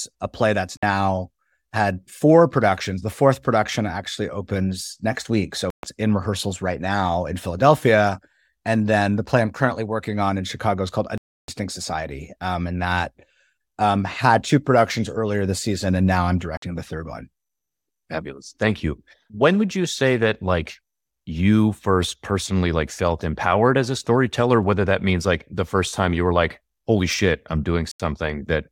a play that's now had four productions. The fourth production actually opens next week. So it's in rehearsals right now in Philadelphia. And then the play I'm currently working on in Chicago is called A Distinct Society. Um, and that um, had two productions earlier this season. And now I'm directing the third one. Fabulous. Thank you. When would you say that, like, you first personally like felt empowered as a storyteller whether that means like the first time you were like holy shit i'm doing something that